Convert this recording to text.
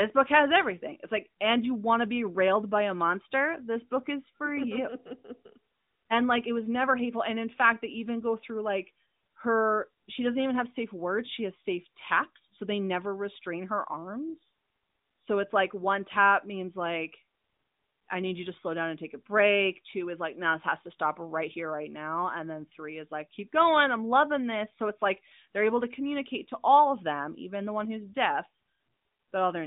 this book has everything. It's like and you want to be railed by a monster, this book is for you. and like it was never hateful and in fact they even go through like her she doesn't even have safe words. She has safe taps, so they never restrain her arms. So it's like one tap means like I need you to slow down and take a break. Two is like, nah, this has to stop right here, right now. And then three is like, keep going. I'm loving this. So it's like they're able to communicate to all of them, even the one who's deaf, but all their